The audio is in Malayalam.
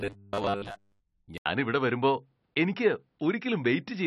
തിരക്ക് ഉണ്ടാവാറില്ല , ഞാൻ ഇവിടെ വരുമ്പോ എനിയ്ക്ക് ഒരിക്കലും വെയിറ്റ്